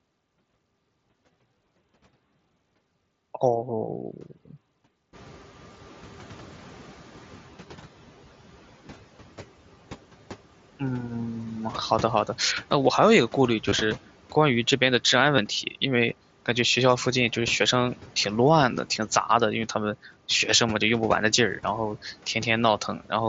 哦，嗯，好的好的。那我还有一个顾虑就是关于这边的治安问题，因为感觉学校附近就是学生挺乱的，挺杂的，因为他们学生嘛就用不完的劲儿，然后天天闹腾，然